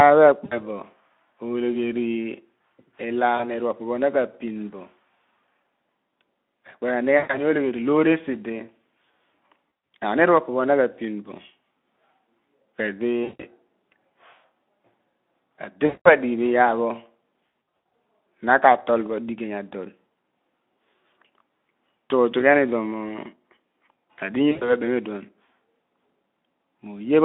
pho ekpe bo olegheri, ila aniir pho op pho naka pin bo renighe olegheri loor esi di aniir pho opo pho naka pin bo ku edi edi dighi phi iyar pho na ka tol bo digeeny adol tutu ghian iduon mo adinya pho ebem iduon mo oye pho